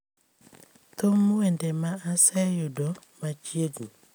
thum wende ma aseyudo machiegni